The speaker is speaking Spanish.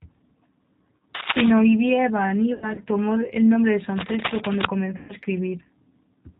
Zinóvieva-Annibal tomó el nombre de su ancestro cuando comenzó escribir.